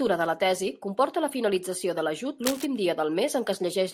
de la tesi comporta la finalització de l'ajut l'últim dia del mes en què es llegeix